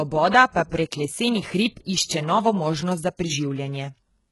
Loboda pa prek lesenih rib išče novo možnost za preživljanje.